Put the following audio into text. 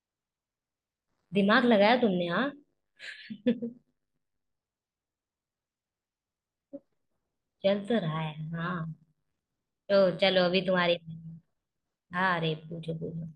दिमाग लगाया तुमने हाँ चल तो रहा है हाँ तो चलो अभी तुम्हारी हाँ अरे पूछो पूछो